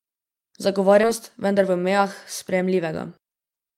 Zagovarjam sproščenost, vendar v mejah sprejemljivega.